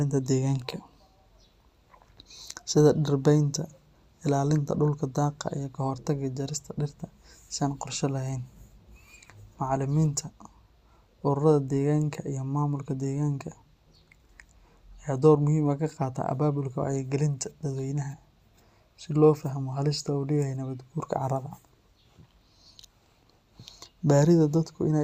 deegaanka, sida dhir beynta, ilaalinta dhulka daaqa iyo ka hortagga jarista dhirta si aan qorshe lahayn. Macallimiinta, ururada deegaanka iyo maamulka deegaanka ayaa door muhiim ah ka qaata abaabulka wacyigelinta dadweynaha si loo fahmo halista uu leeyahay nabadgurka carrada. Baridda dadku in ay